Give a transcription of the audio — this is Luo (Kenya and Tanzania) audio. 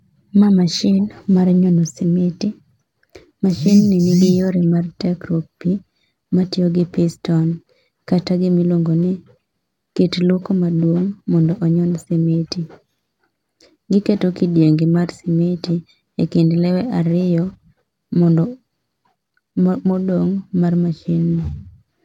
Ma mashin mar nyono simiti. Mashinni nigi yore mar tekruok pi matiyo gi piston kata gimiluongo ni kit loko maduong' mondo onyon simiti. Gikete kidienge mar simiti e kind lewe ariyo modong' mar mashinni.